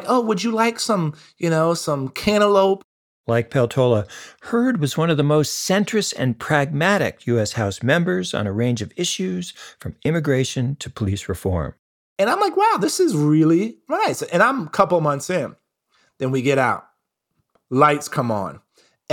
oh, would you like some, you know, some cantaloupe? Like Peltola, Hurd was one of the most centrist and pragmatic U.S. House members on a range of issues, from immigration to police reform. And I'm like, wow, this is really nice. And I'm a couple months in. Then we get out lights come on